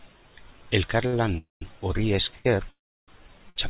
Elkarlan horri esker,